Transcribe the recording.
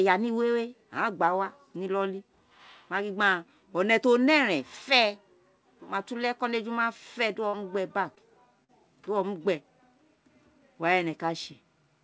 ni iwe wé, aghan gba wa ninoli, mo wa gin gbe̱ aghan o̱neti o ne̱ re̱n féè, a ma to uli-e̱ko̱ niejua féè di uwo mu gbe baak, di uwo mu gbe wa wé ene ka sé